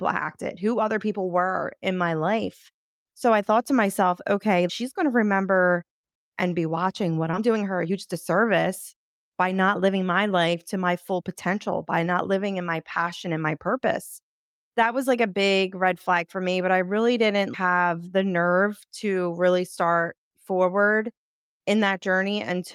acted, who other people were in my life. So I thought to myself, okay, she's going to remember and be watching what I'm doing her a huge disservice by not living my life to my full potential, by not living in my passion and my purpose. That was like a big red flag for me, but I really didn't have the nerve to really start forward in that journey until